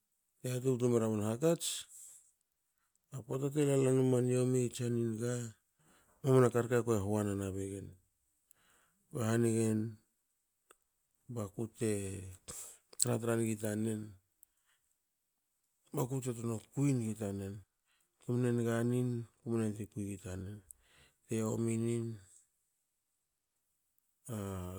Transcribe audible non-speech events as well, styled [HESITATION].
Te hatubtu mera man hakats,"a poata te lala mamana niomi tsa ni niga maman aka karke akue hoana nabegen. Kue honegen bakute [HESITATION] tratra nigi tanen bakute te tno kuini tanen. temne niga nin kumne antuen kuingi tanen te yomi nin [HESITATION]